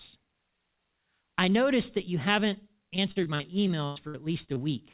I notice that you haven't answered my emails for at least a week.